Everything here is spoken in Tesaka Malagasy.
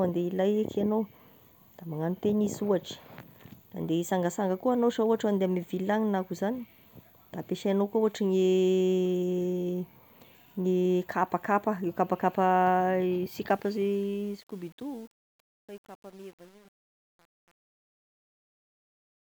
ande hilay eky enao da magnano tenisy ohatry, andeha hisangasanga koa anao sa ohatry hoe andeha ame ville any na akoa zany da ampiasaignao koa ohatry igny e gne kapakapa, e kapakapa sy kapa si- skobido fa e kapa meva io, misy fatopatotriny evao izy amin'izany mba sy atahoragnao